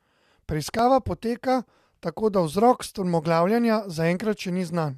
Preiskava poteka, tako da vzrok strmoglavljenja zaenkrat še ni znan.